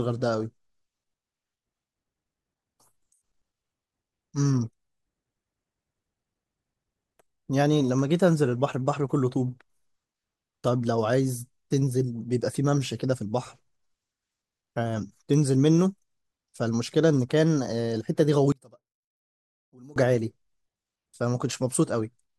الغردقه قوي يعني لما جيت انزل البحر البحر كله طوب طب لو عايز تنزل بيبقى في ممشى كده في البحر آه، تنزل منه فالمشكله ان كان آه، الحته دي غويطه بقى والموج عالي فما كنتش مبسوط قوي